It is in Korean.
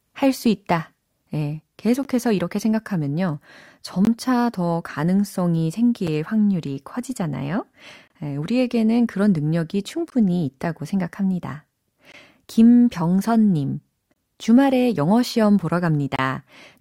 할 수 있다. 예, 네, 계속해서 이렇게 생각하면요. 점차 더 가능성이 생길 확률이 커지잖아요. 네, 우리에게는 그런 능력이 충분히 있다고 생각합니다. 김병선님, 주말에 영어 시험 보러 갑니다.